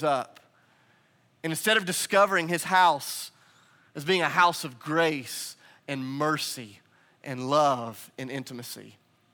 up. And instead of discovering his house as being a house of grace and mercy and love and intimacy,